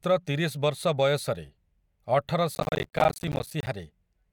ତିରିଶ୍ ବର୍ଷ ବୟସରେ, ଅଠରଶହ ଏକାଅଶି ମସିହାରେ